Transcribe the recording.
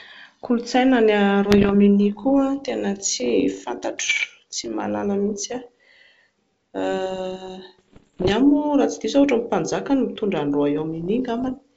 Kolotsaina any Royaume-Uni koa tena tsy fantatro, tsy mahalala mihintsy aho, ny any moa raha tsy diso aho ohatran'ny mpanjaka no mitondra any Royaume-Uni angambany